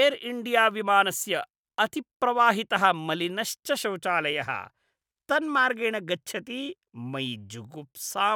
Air India विमानस्य अतिप्रवाहितः मलिनश्च शौचालयः तन्मार्गेण गच्छति मयि जुगुप्सामजनयत्।